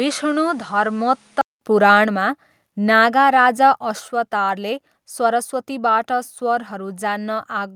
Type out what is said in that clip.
विष्णुधर्मोत्तर पुराणमा नागा राजा अश्वतारले सरस्वतीबाट स्वरहरू जान्न